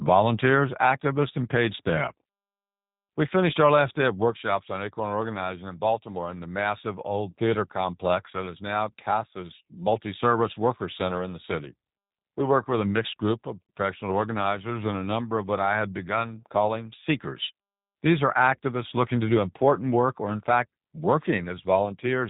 volunteers, activists, and paid staff. We finished our last day of workshops on Acorn Organizing in Baltimore in the massive old theater complex that is now CASA's Multi Service Workers Center in the city. We worked with a mixed group of professional organizers and a number of what I had begun calling seekers. These are activists looking to do important work or, in fact, working as volunteers